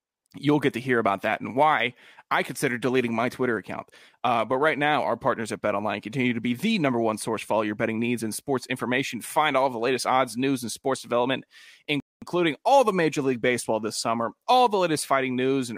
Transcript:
You'll get to hear about that and why I consider deleting my Twitter account. Uh, but right now, our partners at Bet Online continue to be the number one source for all your betting needs and sports information. Find all of the latest odds, news, and sports development, including all the Major League Baseball this summer, all the latest fighting news, and